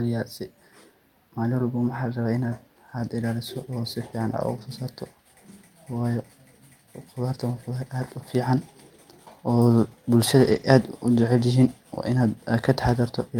ilaliya si, maninwalbo waxa laraba inad ilalisit oo safican uilaliso wayo qodhartan wa wax ad ufican oo bulshadadha aad ujecelyin wa inad kataxdarta